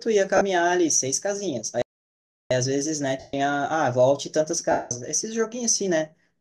tu ia caminhar ali seis casinhas. Aí, às vezes, né, tinha, ah, volte tantas casas. Esses joguinhos assim, né?